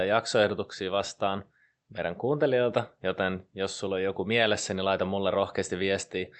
ja jaksoehdotuksia vastaan – meidän kuuntelijoilta, joten jos sulla on joku mielessä, niin laita mulle rohkeasti viestiä.